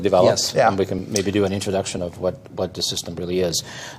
developed. Yes. Yeah. And we can maybe do an introduction of what, what the system really is.